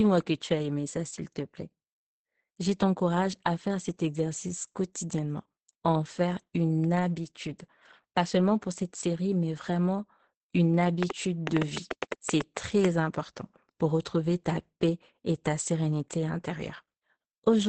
Dis-moi que tu as aimé ça, s'il te plaît. J'ai ton courage à faire cet exercice quotidiennement, en faire une habitude, pas seulement pour cette série, mais vraiment une habitude de vie. C'est très important pour retrouver ta paix et ta sérénité intérieure.